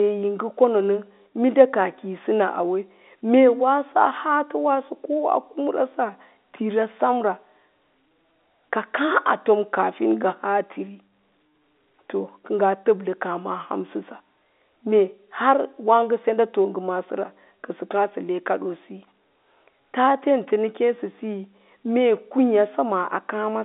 aleyi ngə kononə minda kaah ti yisa na auwe, mee waaso a haatosa ko a kumrasa tira semra, ka káá a tom kaafin ka aa ti, kə ngaa təblə kááma a hausəsa, mee har wáágo senda too'ngə maasora kə nsə le kaɗoosiyo. Yatente nə kéésəsiyi mee kwííyá sem a